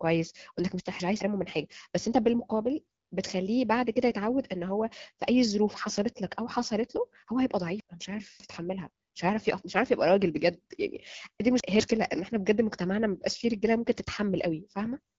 كويس وانك مش عايز تحرمه من حاجة بس انت بالمقابل بتخليه بعد كده يتعود ان هو في اي ظروف حصلت لك او حصلت له هو هيبقى ضعيف مش عارف يتحملها مش عارف يقف مش عارف يبقى راجل بجد يعني هي دي مشكلة ان احنا بجد مجتمعنا ما بيبقاش فيه رجالة ممكن تتحمل قوي فاهمة